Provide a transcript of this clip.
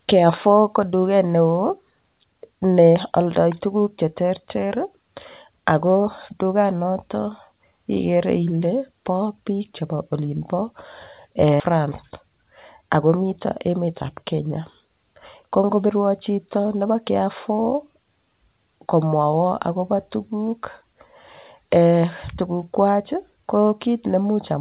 Carrefour ko tuget neo neoldoi tuguk cheterter ako tuganoto igere ile bo biik chebo olin bo France akomito emetab Kenya ko ngopirwo chito nebo carrefour komwoiwa akobo tugukwach ko kiit nemuch